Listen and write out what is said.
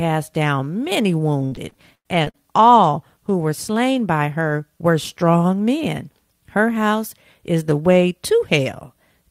cast down many wounded, and all who were slain by her were strong men. Her house is the way to hell,